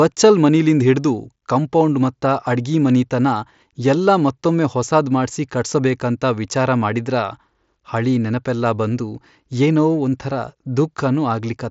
ಬಚ್ಚಲ್ ಮನಿಲಿಂದ್ ಹಿಡ್ದು ಕಂಪೌಡ್ ಮತ್ತ ಅಡ್ಗಿಮನಿತನಾ ಯಲ್ಲಾ ಮತ್ತೊಮ್ಮೆ ಹೊಸಾದ್ ಮಾಡ್ಸಿ ಕಟ್ಸಬೇಕಂತ ವಿಚಾರ ಮಾಡಿದ್ರ ಹಳೀ ನೆನಪೆಲ್ಲಾ ಬಂದು ಏನೋ ಒಂಥರಾ ದುಃಖನೂ ಆಗ್ಲಿಕತ್ತದ.